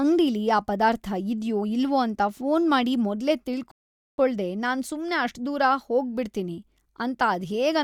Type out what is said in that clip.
ಅಂಗ್ಡಿಲಿ ಆ ಪದಾರ್ಥ ಇದ್ಯೋ ಇಲ್ವೋ ಅಂತ ಫೋನ್‌ ಮಾಡಿ ಮೊದ್ಲೇ ತಿಳ್ಕೊಳ್ದೇ ನಾನ್‌ ಸುಮ್ನೇ ಅಷ್ಟ್‌ ದೂರ ಹೋಗ್ಬಿಡ್ತೀನಿ ಅಂತ ಅದ್ಹೇಗ್‌